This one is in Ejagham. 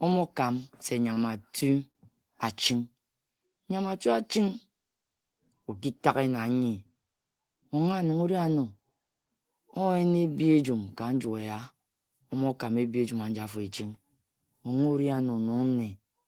o makam se nyan atu aching nyan atu a ching o ki taghe na nyi ongha, nong o ri a no oyen ebhi ejum ka nju eya, o mokam ebi ejum aji afo eching. Ongha ori ano nong nne.